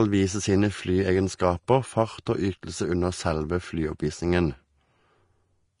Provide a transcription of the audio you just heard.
vise sine flyegenskaper, fart og ytelse under selve flyoppvisningen.